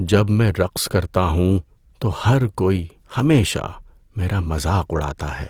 جب میں رقص کرتا ہوں تو ہر کوئی ہمیشہ میرا مذاق اڑاتا ہے۔